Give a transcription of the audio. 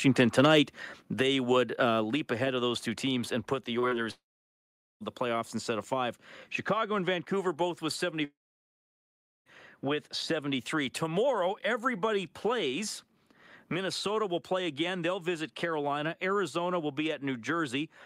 tonight, they would uh, leap ahead of those two teams and put the Oilers of the playoffs instead of five. Chicago and Vancouver both with 74 with 73. Tomorrow, everybody plays. Minnesota will play again. They'll visit Carolina. Arizona will be at New Jersey.